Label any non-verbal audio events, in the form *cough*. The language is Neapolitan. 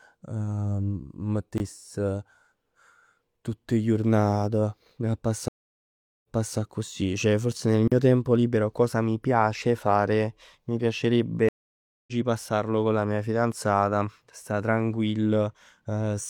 *hesitation* m' mettess tutt 'e jurnat a d' 'e passà accussì. Ceh forse nel mio tempo libero cosa mi piace fare? Mi piacerebbe a passarlo con la mia fidanzata. Sta tranquill.